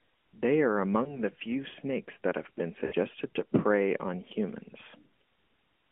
They are among the few snakes that have been suggested to prey on humans.